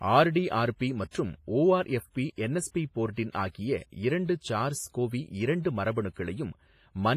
RdRp மற்றும் ORFb என்எஸ்பிபோர்டின் ஆகிய இரண்டு சார்ஸ் கோவி இரண்டு மரபணுக்களையும்